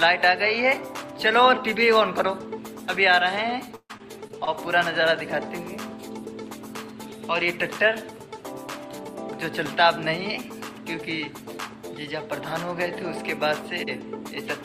light आ गई है चलो और वी ऑन करो अभी आ रहे हैं और पूरा नज़ारा दिखाते हुए और ये ट्रैक्टर जो चलता अब नहीं है क्योंकि जीजा प्रधान हो गए थे उसके बाद से ये ट्रैक्टर